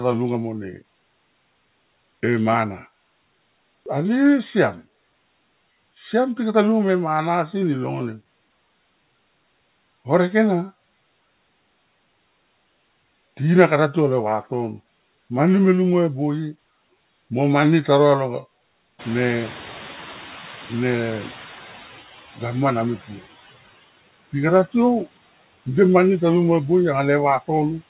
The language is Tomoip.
ta long mo tina ta lunga me mana. anini siam, siam tikata lunga me mana si ne long vanem horek ena tina kata tiou le vatono mani me lung mo e boye mo mani ta ro ne gavman a mepur tikata tiou nde mani ta lung mo boye anga le vatono.